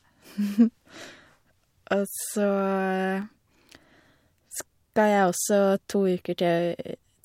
Og så skal jeg også to uker til